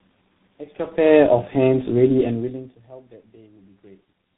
extra pair of hands ready and willing to help that day would be great